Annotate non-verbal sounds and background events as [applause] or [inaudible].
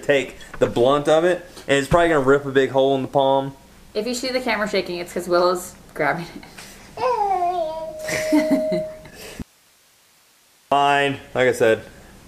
take the blunt of it, and it's probably gonna rip a big hole in the palm. If you see the camera shaking, it's because Willow's grabbing it. [laughs] mine, like I said,